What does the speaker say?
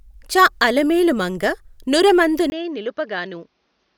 చ అలమేలుమంగ నుఱమందునే నిలుపగాను